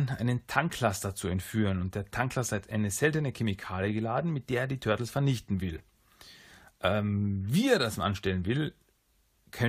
einen Tanklaster zu entführen. Und der Tanklaster hat eine seltene Chemikalie geladen, mit der er die Turtles vernichten will. Ähm, wie er das anstellen will, können